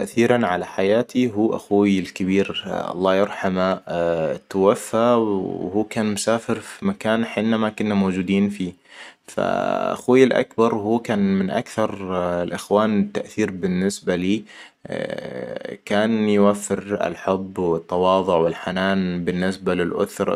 تأثيراً على حياتي هو اخوي الكبير الله يرحمه توفى وهو كان مسافر في مكان حنا ما كنا موجودين فاخوي الأكبر وهو كان من أكثر الإخوان تأثير بالنسبة لي كان يوفر الحب والتواضع والحنان بالنسبة للأسرة